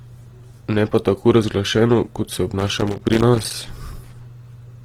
Ne pa tako razglašeno, kot se obnašamo pri nas.